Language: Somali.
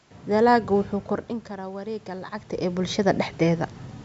Dalaggu wuxuu kordhin karaa wareegga lacagta ee bulshada dhexdeeda.